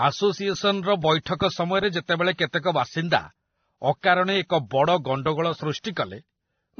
ଆସୋସିଏସନ୍‌ର ବୈଠକ ସମୟରେ ଯେତେବେଳେ କେତେକ ବାସିନ୍ଦା ଅକାରଣେ ଏକ ବଡ଼ ଗଣ୍ଡଗୋଳ ସୃଷ୍ଟି କଲେ,